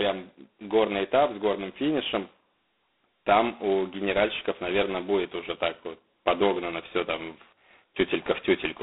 прям горный этап с горным финишем, там у генеральщиков, наверное, будет уже так вот подогнано все там в тютелька в тютельку